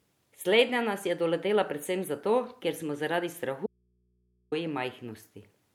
Slednja nas je doletela predvsem zato, ker smo zaradi strahu svoji majhnosti.